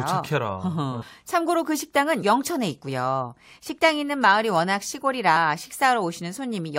아 착해라. 참고로 그 식당은 영천에 있고요. 식당이 있는 마을이 워낙 시골이라 식사하러 오시는 손님이